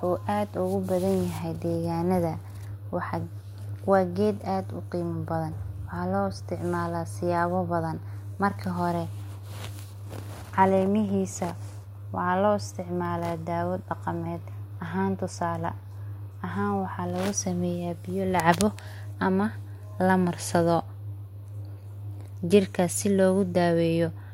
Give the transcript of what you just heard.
aad ogubadanyahay deganada, waa ged aad uqima badhan, waxa loo istamala siyabo badhan marki hore calemihisa waxa loo istacmala dawo daqamed, waxan waxa lagasameya biyo lacabo amah lamarsado jirka, sii logu dabeyo